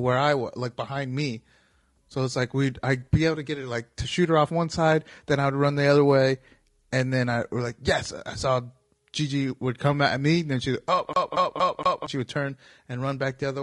where I was, like behind me. So it's like we'd I'd be able to get it like to shoot her off one side, then I would run the other way, and then I were like, yes, I saw Gigi would come at me, and then she oh I'm she would turn and run back the other